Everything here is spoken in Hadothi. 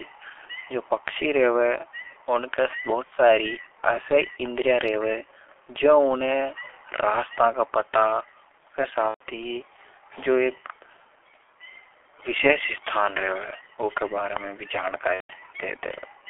जो पक्षी रेवे उनके बहुत सारी ऐसे इंद्रिया रेवे। जो उन्हें रास्तां का पता के साथ ही जो एक विशेश इस्थान रहे हैं वो के बारे में भी जानकारी देते हैं।